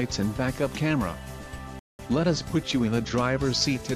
and backup camera. Let us put you in the driver's seat